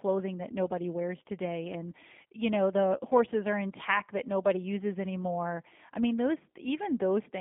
clothing that nobody wears today and, you know, the horses are in tack that nobody uses anymore. I mean, those, even those